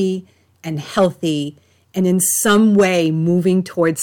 and healthy and in some way moving towards